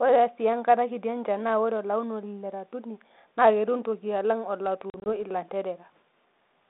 Ore sii enkata kiti enchan naa ore olaunoni leratuni naa ketum toki alang' olotuuno ilanterera.